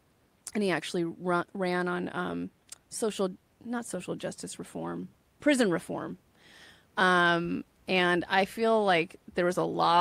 and he actually run, ran on um, social, not social justice reform, prison reform. Um, and I feel like there was a lot